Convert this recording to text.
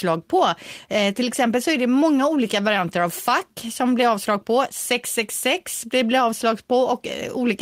på. Eh, till exempel så är det många olika varianter av fack som blir avslag på. 666 det blir avslag på och eh,